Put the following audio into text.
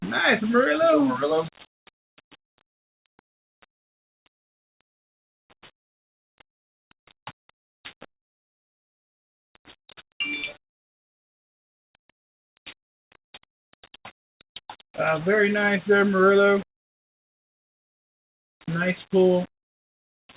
Nice, Murillo. Murillo. Uh, very nice there, Murillo. Nice pull.